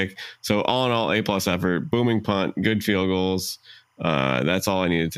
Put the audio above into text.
kick. So all in all, A plus effort, booming punt, good field goals. Uh, that's all I needed to